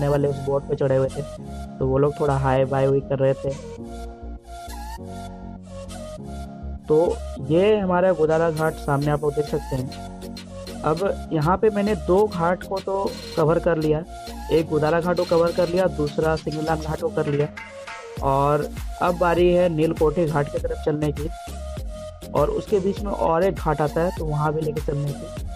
वाले उस बोट पर चढ़े हुए थे तो वो लोग थोड़ा हाई बाय हुई कर रहे थे तो ये हमारा गोदारा घाट सामने आप लोग देख सकते हैं अब यहाँ पे मैंने दो घाट को तो कवर कर लिया एक गुदारा घाट को कवर कर लिया दूसरा सिंगलान घाट को कर लिया और अब बारी है नीलकोठी घाट की तरफ चलने की और उसके बीच में और एक घाट आता है तो वहाँ भी लेके चलने की